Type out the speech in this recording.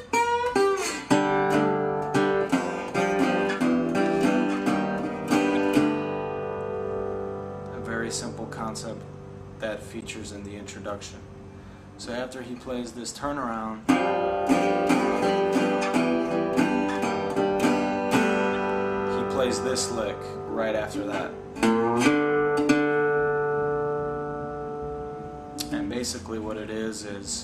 A very simple concept that features in the introduction. So after he plays this turnaround, he plays this lick right after that. basically what it is is